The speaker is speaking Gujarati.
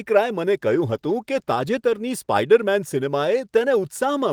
દીકરાએ મને કહ્યું હતું કે તાજેતરની સ્પાઈડરમેન સિનેમાએ તેને ઉત્સાહમાં